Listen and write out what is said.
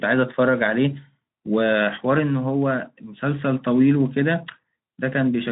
عايز أتفرج عليه وحوار إن هو مسلسل طويل وكده ده كان